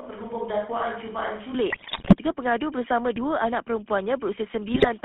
berhubung dakwaan cubaan culik ketika pengadu bersama dua anak perempuannya berusia 9